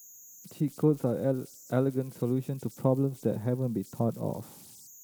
cheat codes are elegant solution to problems that haven't been thought of